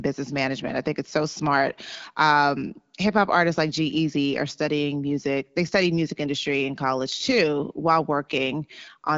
business management. I think it's so smart. Um, Hip hop artists like G-Eazy are studying music. They study music industry in college too, while working on